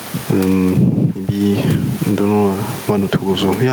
um maybe I don't know lah one or two also ya